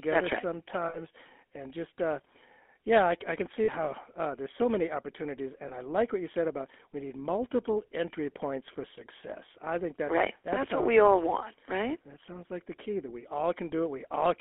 together right. sometimes, and just uh, yeah, I, I, can see how uh, there's so many opportunities, and I like what you said about we need multiple entry points for success. I think that right. That that's sounds, what we all want, right? That sounds like the key that we all can do it. We all